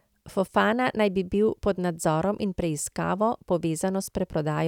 Fofana naj bi bil pod nadzorom in preiskavo, povezano s preprodajo